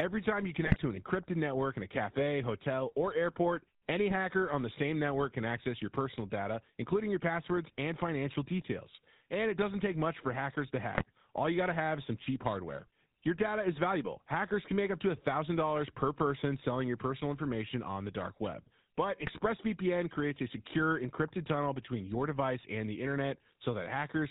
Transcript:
Every time you connect to an encrypted network in a cafe, hotel, or airport, any hacker on the same network can access your personal data, including your passwords and financial details. And it doesn't take much for hackers to hack. All you gotta have is some cheap hardware. Your data is valuable. Hackers can make up to $1,000 per person selling your personal information on the dark web. But ExpressVPN creates a secure, encrypted tunnel between your device and the internet so that hackers